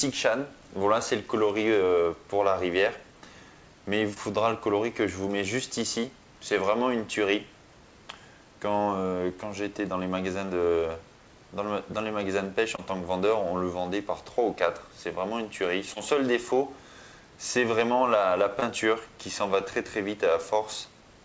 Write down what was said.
shan, voilà, c'est le coloris euh, pour la rivière. Mais il vous faudra le coloris que je vous mets juste ici. C'est vraiment une tuerie. Quand, euh, j'étais dans les magasins de, dans, dans, les magasins de pêche en tant que vendeur, on le vendait par 3 ou 4. C'est vraiment une tuerie. Son seul défaut, c'est vraiment la, peinture qui s'en va très très vite à force